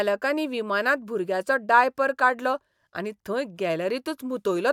पालकांनी विमानांत भुरग्याचो डायपर काडलो आनी थंय गॅलरींतूंच मुतयलो